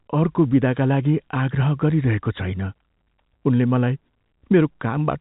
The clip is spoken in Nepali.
अर्को बिदाका लागि आग्रह गरिरहेको छैन। उनले मलाई मेरो कामबाट